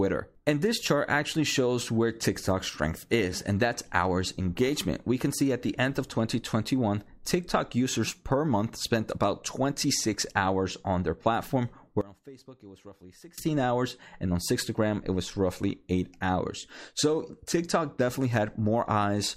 Twitter. And this chart actually shows where TikTok's strength is, and that's hours engagement. We can see at the end of 2021, TikTok users per month spent about 26 hours on their platform, where on Facebook it was roughly 16 hours, and on Instagram it was roughly 8 hours. So TikTok definitely had more eyes